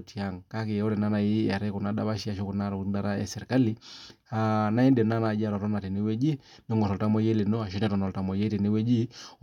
tiang kake ore taata etae Kuna tokitin Kuna dapashi esirkali naa edim naaji atotona tene ning'or olntamuoyiai lino ashu Eton tenewueji